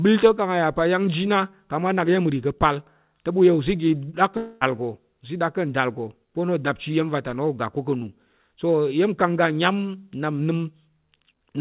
ìbəl ta̱ kang a yà ayáng ji na kang mma nak iya̱m nri ka̱ apal te ɓu ya uzi ɗak ká̱ nɗa̱l ko, uzi ɗak ká̱ nɗa̱l ko pa̱ na o ɗak ka dapchi iya̱m va ta na o ga ko ka̱ anung, so iya̱m nkang ga nyam nnap nnəm